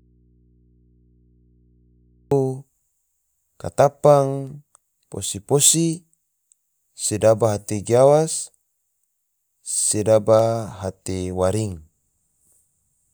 igo, katapang, posi-posi, sedaba hate giawas, sedaba hate waring